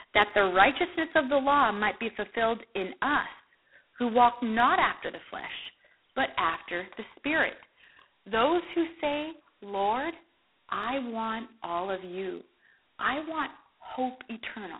that the righteousness of the law might be fulfilled in us who walk not after the flesh, but after the Spirit. Those who say, Lord, I want all of you. I want hope eternal.